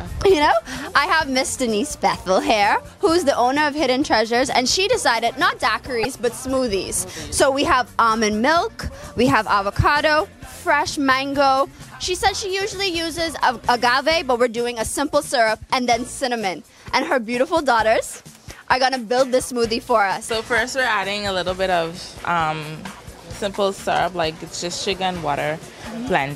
You know, I have Miss Denise Bethel here, who's the owner of Hidden Treasures, and she decided not daiquiris, but smoothies. So we have almond milk, we have avocado, fresh mango. She said she usually uses agave, but we're doing a simple syrup and then cinnamon. And her beautiful daughters are gonna build this smoothie for us. So first, we're adding a little bit of um, simple syrup, like it's just sugar and water blended.